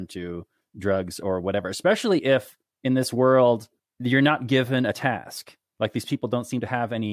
to drugs or whatever, especially if in this world you're not given a task. Like these people don't seem to have any